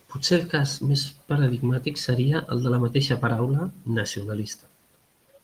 Potser el cas més paradigmàtic seria el de la mateixa paraula «nacionalista».